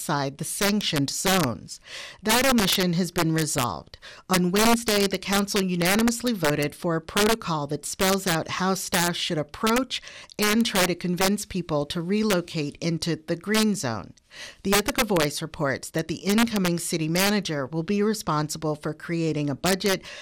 outside the sanctioned zones. That omission has been resolved. On Wednesday, the council unanimously voted for a protocol that spells out how staff should approach and try to convince people to relocate into the green zone. The Ithaca Voice reports that the incoming city manager will be responsible for creating a budget